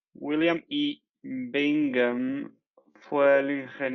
William E. Bingham fue el Ingeniero